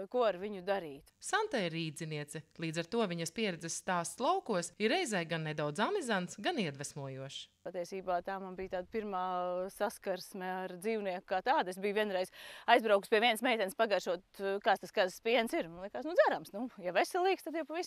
ko ar viņu darīt. Santa ir rīdziniece. Līdz ar to viņas pieredzes stāsts laukos ir reizē reizē gan nedaudz amizants, gan iedvesmojošs. Patiesībā tā man bija tāda pirmā uh, saskarsme ar dzīvnieku kā tāda. Es biju vienreiz aizbraukus pie vienas meitenes pagaršot, uh, kāds tas kazas piens ir. Man liekas, nu dzerams, nu, ja veselīgs, tad jau pavisam